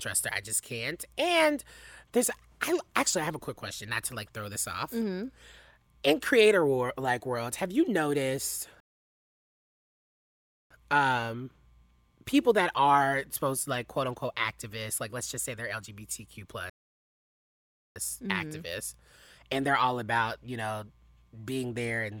trust her. I just can't. And there's I actually I have a quick question, not to like throw this off. Mm-hmm. In creator war like worlds, have you noticed um people that are supposed to like quote unquote activists, like let's just say they're LGBTQ plus mm-hmm. activists, and they're all about you know being there and